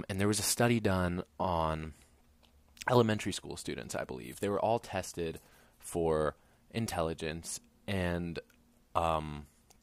and there was a study done on elementary school students, I believe. They were all tested for intelligence, and um,